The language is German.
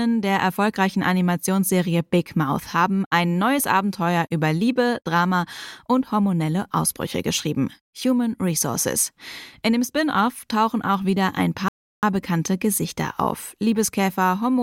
der erfolgreichen Animationsserie Big Mouth haben ein neues Abenteuer über Liebe, Drama und hormonelle Ausbrüche geschrieben. Human Resources. In dem Spin-off tauchen auch wieder ein paar bekannte Gesichter auf. Liebeskäfer,